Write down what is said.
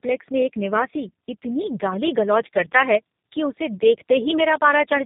complex में एक निवासी इतनी गाली गलौज करता है कि उसे देखते ही मेरा पारा चढ़